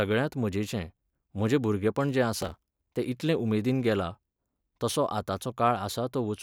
सगळ्यांत मजेचें, म्हजें भुरगेपण जें आसा, तें इतलें उमेदीन गेलां, तसो आतांचो काळ आसा तो